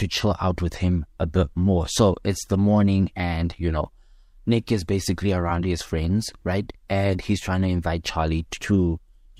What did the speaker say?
to chill out with him a bit more. So it's the morning, and you know, Nick is basically around his friends, right? And he's trying to invite Charlie to,